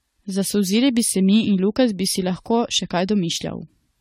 Zasolzile bi se mi in Lukas bi si lahko še kaj domišljal.